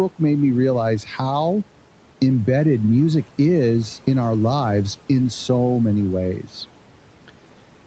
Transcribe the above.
book made me realize how embedded music is in our lives in so many ways.